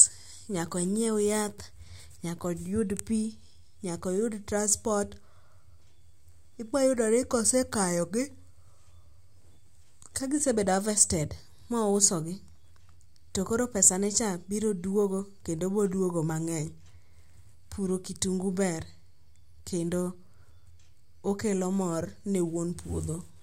nyaka onyiew yath, nyaka oyud pi, nyaka oyud transport, iboyudo ni kosekayogi kagisebedo harvested mousogi to koro pesane cha biro dwogo kendo boduogo mang'eny. Puro kitungu ber kendo okelo mor ne wuon puodho.